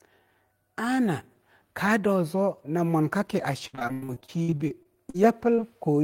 ana ka dau zwo na mulkaki a shiramukibei yaplk kwau